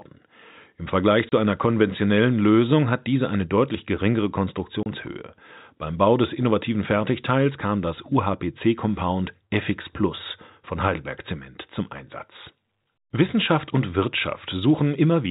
worden. Im Vergleich zu einer konventionellen Lösung hat diese eine deutlich geringere Konstruktionshöhe. Beim Bau des innovativen Fertigteils kam das UHPC-Compound FX Plus von Heidelberg Zement zum Einsatz. Wissenschaft und Wirtschaft suchen immer